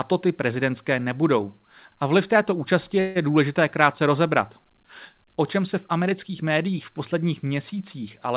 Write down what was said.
to ty prezidentské nebudou. A vliv této účasti je důležité krátce rozebrat. O čem se v amerických médiích v posledních měsících, ale